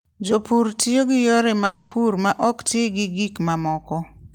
Jopur tiyo gi yore pur ma ok ti gi gik mamoko.